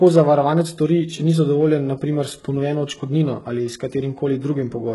zavarovanec stori, če ni zadovoljen na primer s ponujeno odškodnino ali s katerimkoli drugim